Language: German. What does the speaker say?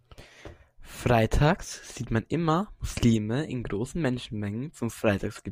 Freitags sieht man immer Muslime in großen Menschenmengen zum Freitagsgebet